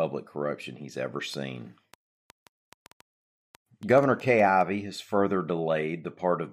public corruption he's ever seen. Governor Kay Ivey has further delayed the part of